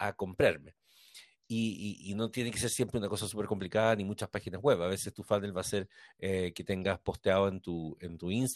a comprarme. Y, no tiene que ser siempre una cosa súper complicada ni muchas páginas web. A veces tu funnel va a ser eh, que tengas posteado en tu, en tu